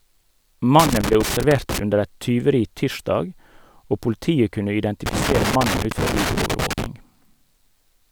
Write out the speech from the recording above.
Mannen ble observert under et tyveri tirsdag og politiet kunne identifisere mannen ut fra videoovervåking.